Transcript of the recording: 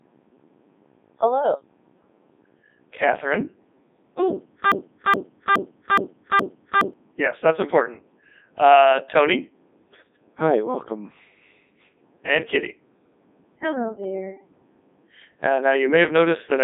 Hello. Catherine. Oh, Yes, that's important. Uh, Tony. Hi, welcome and Kitty. Hello there. Uh, now, you may have noticed that I